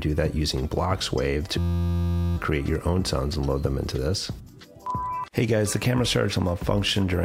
do that using Blocs Wave to create your own sounds and load them into this. Hey guys, the camera started to malfunction during